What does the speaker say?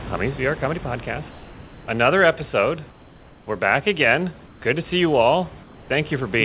Hummy's VR Comedy Podcast. Another episode. We're back again. Good to see you all. Thank you for being